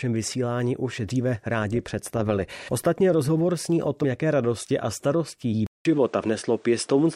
vysílání už dříve rádi představili. Ostatně rozhovor s ní o tom, jaké radosti a starosti jí do života vneslo pěstounství